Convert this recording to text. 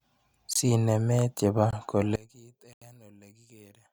Sinemet chebo kolekit eng olekikere.